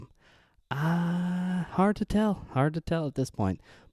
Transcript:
Ah, uh, hard to tell. Hard to tell at this point.